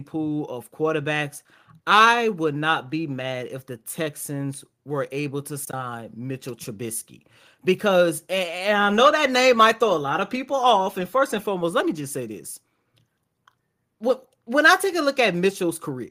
pool of quarterbacks, I would not be mad if the Texans were able to sign Mitchell Trubisky because and I know that name might throw a lot of people off. And first and foremost, let me just say this: when when I take a look at Mitchell's career,